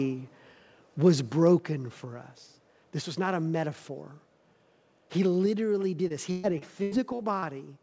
was broken for us. This was not a metaphor. He literally did this. He had a physical body,